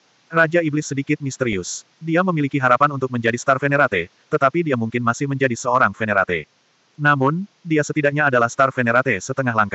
Raja Iblis sedikit misterius. Dia memiliki harapan untuk menjadi Star Venerate, tetapi dia mungkin masih menjadi seorang Venerate. Namun, dia setidaknya adalah Star Venerate setengah langkah.